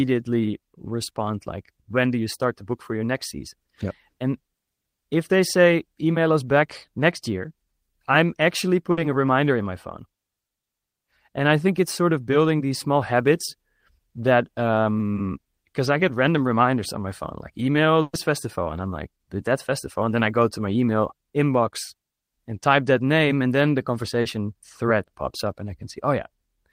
immediately respond like, when do you start to book for your next season? Yep. And if they say email us back next year, I'm actually putting a reminder in my phone. And I think it's sort of building these small habits that um because I get random reminders on my phone, like email this festival, and I'm like, that festival, and then I go to my email inbox and type that name, and then the conversation thread pops up, and I can see, oh yeah,